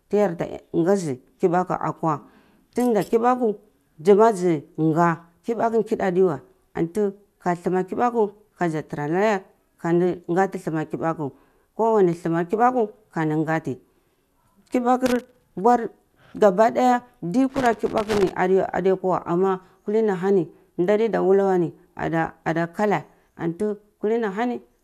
Ti yar ta ngazi kibaku akwa tunda kibaku zama zi nga kibaku kidu adewa anti ka thuma kibaku kazi tara ana yar kandi gati thuma kibaku kowan thuma kibaku kandi gati kibakur mwar yar gabadaya di kura kibaku ni adi adiweh akwa ama ahani nadi da wul weh adeh kaleh antu kuli anahani